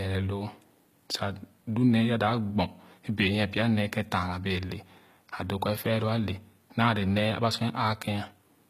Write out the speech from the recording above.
afɛrɛloo sa lu nee e a dap gbon bee nyie pya nee e ken tanga bee le a doo kɔ efɛɛloo ace naa le nee aba sor ããkan